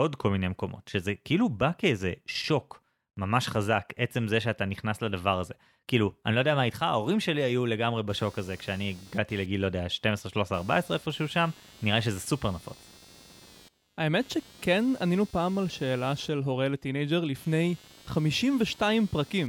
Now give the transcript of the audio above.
כל מיני מקומות, שזה כאילו בא כאיזה שוק ממש חזק, עצם זה שאתה נכנס לדבר הזה. כאילו, אני לא יודע מה איתך, ההורים שלי היו לגמרי בשוק הזה, כשאני הגעתי לגיל, לא יודע, 12, 13, 14 איפשהו שם, נראה שזה סופר נפוץ. האמת שכן ענינו פעם על שאלה של הורה לטינג'ר לפני 52 פרקים.